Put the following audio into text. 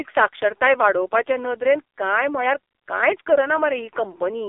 साक्षरताय वाडोवपाचे नदरेन कांय म्हळ्यार कांयच करना मरे ही कंपनी!